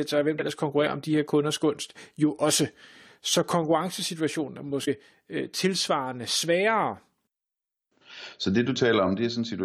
og hvem ellers konkurrerer om de her kunders gunst jo også. Så konkurrencesituationen er måske øh, tilsvarende sværere så det du taler om, det er sådan en